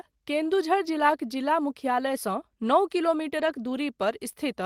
केन्दुझर जिलाक जिला मुख्यालयसँ नओ किलोमीटरक दूरी पर स्थित